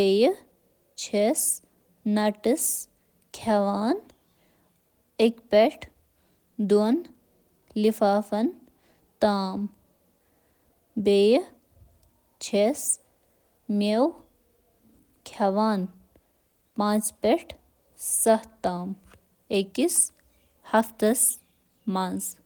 کارن۔ Fruit stick.